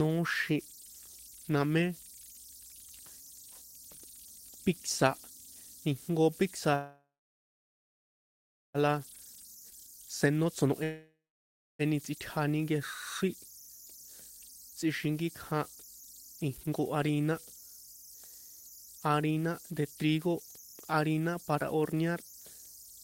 noóxin na mé pizza ijnko pizza la senó tso̱noheni tsꞌitjani nkexrín tsixinkíkjan ijnko harina harina de trigo harina para hornear